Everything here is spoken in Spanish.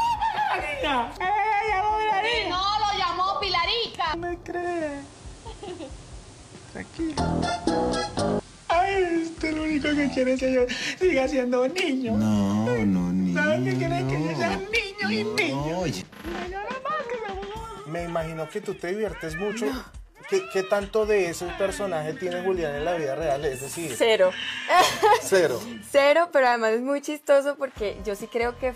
que yo siga siendo niño. No, no, niño. ¿Sabes qué quieres que yo sea niño y no, Me imagino que tú te diviertes mucho. ¿Qué, ¿Qué, tanto de ese personaje tiene Julián en la vida real? Es decir, cero. cero. Cero, pero además es muy chistoso porque yo sí creo que